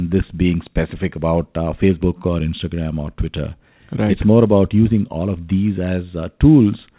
this being specific about uh, Facebook or Instagram or Twitter. Right. It's more about using all of these as uh, tools